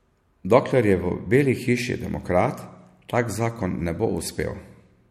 Dokler je v Beli hiši demokrat, tak zakon ne bo uspel.